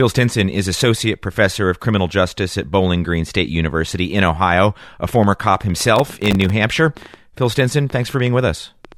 Stinson is Associate Professor of Criminal Justice at Bowling Green State University in Ohio, a former cop himself in New Hampshire. Phil Stinson, thanks for being with us.